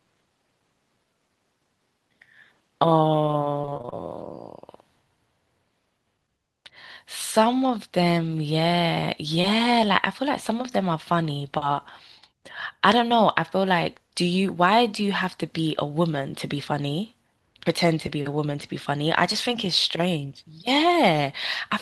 Oh, some of them, yeah, yeah. Like I feel like some of them are funny, but I don't know. I feel like, do you, why do you have to be a woman to be funny? Pretend to be a woman to be funny. I just think it's strange. Yeah. I